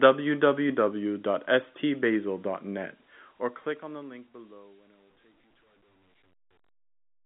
www.stbasil.net or click on the link below and it will take you to our donations page.